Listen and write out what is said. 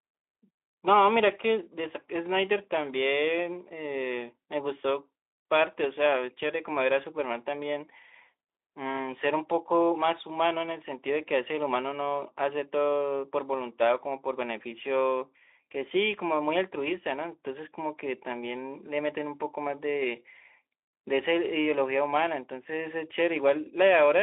No, mira que de Zack Snyder también eh, me gustó parte, o sea, es chévere como ver a Superman también mm, ser un poco más humano en el sentido de que a veces el humano no hace todo por voluntad o como por beneficio, que sí, como muy altruista, ¿no? Entonces como que también le meten un poco más de, de esa ideología humana, entonces es chévere, igual la de ahora